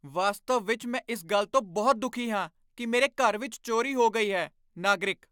ਵਾਸਤਵ ਵਿਚ ਮੈ ਇਸ ਗੱਲ ਤੋਂ ਬਹੁਤ ਦੁਖੀ ਹਾਂ ਕੀ ਮੇਰੇ ਘਰ ਵਿੱਚ ਚੋਰੀ ਹੋ ਗਈ ਹੈ ਨਾਗਰਿਕ